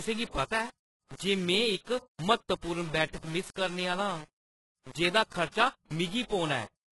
तुसें गी पता ऐ जे में इक म्हत्तवपूर्ण बैठक मिस करने आह्‌ला आं जेह्दा खर्चा मिगी पौना ऐ?